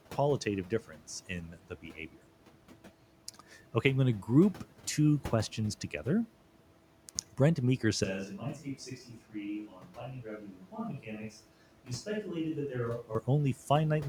qualitative difference in the behavior. Okay, I'm going to group two questions together. Brent Meeker says in Mindscape 63 on finding gravity within quantum mechanics, you speculated that there are only finitely